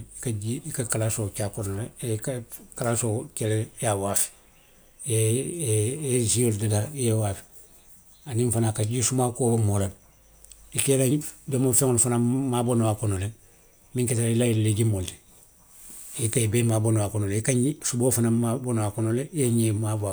i ka jii, i ka kalaasoo ke a kono le ee i ka kalaasoo ke a kono le i ye a waafi., i ye jiolu dadaa i ye a waafi. Aniŋ fanaŋ a ka jii sumaa kuo bo moo la le; i ke i la domofeŋolu fanaŋ maaboo la noo a kono le miŋ keta i la ňiŋ leegumoolu ti. A ka ňiŋ maaboo noo a kono le. I ka suboo fanaŋ maaboo noo a kono, i ye ňee maaboo